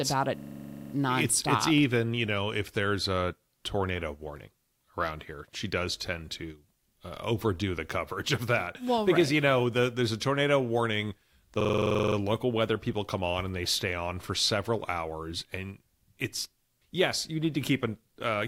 about it nonstop. It's, it's even you know if there's a tornado warning around here, she does tend to uh, overdo the coverage of that. Well, because right. you know the, there's a tornado warning the local weather people come on and they stay on for several hours and it's yes you need to keep an, uh,